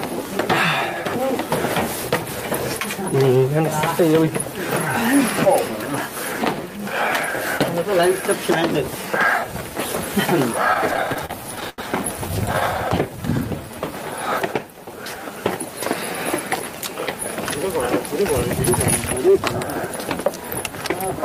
嗯。嗯。嗯。你这 style。臭我这来这便的。嗯。你这搞的，你这搞的，你这搞的，你这搞的。